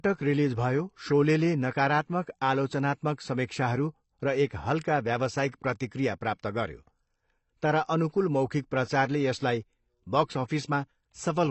release भयो, सोलेले नकारात्मक आलोचनात्मक समीक्षाहरू र एक हल्का व्यावसायिक प्रतिक्रिया प्राप्त गऱ्यो, तर अनुकूल मौखिक प्रचारले यसलाई बक्स अफिसमा सफल